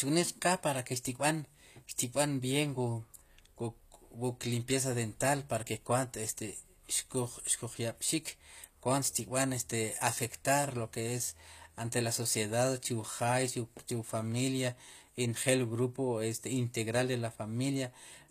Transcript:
kchuknik chqe para ke xtiqb'an xtib'an bien wuk limpieza dental para ke kwaant te xkuj, xkuj yab'xik kwat xtikb'an afectar lo ke es la sociedad chu wu jaay chu wu familia i njel grupo integral de la familia